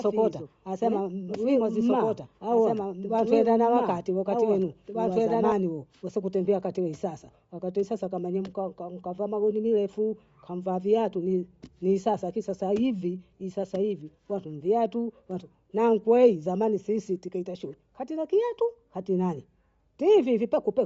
hizo ni fumazisokota asema mma auwa tuna twenda na wakati, wakati wenu ni wazamani huo nsi kutembea wakati wei sasa, wakati wei sasa kama ni mkaka nka vaa mawani mirefu, kamvaa viatu mi- misasa lakini sasa hivi ni sasa hivi watu mviatu, watu na nkweli zamani sisi tukieta shule hatuna kiatu hatunani, twihivivi